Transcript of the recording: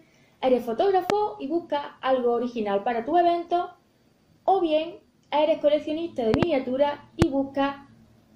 eres fotógrafo y busca algo original para tu evento o bien eres coleccionista de miniaturas y buscas